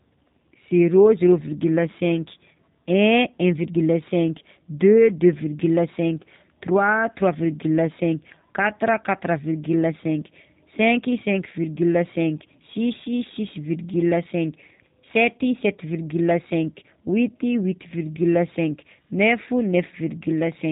Zero, zéro virgule cinq, un, un virgule cinq, deux, deux virgule cinq, trois, trois virgule cinq, quatre, quatre virgule cinq, cinq, cinq virgule cinq, six, six virgule cinq, sept, sept virgule cinq, huit, huit virgule cinq, neuf, neuf virgule cinq,